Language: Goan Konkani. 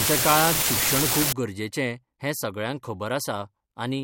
काळांत शिक्षण खूब गरजेचें, हें सगळ्यांक खबर आसा आनी